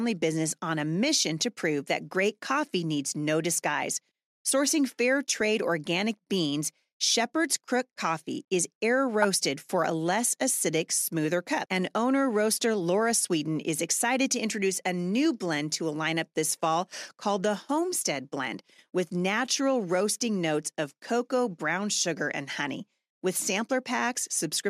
business on a mission to prove that great coffee needs no disguise. Sourcing fair trade organic beans, Shepherd's Crook Coffee is air roasted for a less acidic, smoother cup. And owner roaster Laura Sweden is excited to introduce a new blend to a lineup this fall called the Homestead Blend with natural roasting notes of cocoa, brown sugar, and honey. With sampler packs, subscription